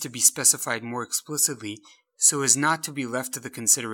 to be specified more explicitly so as not to be left to the consideration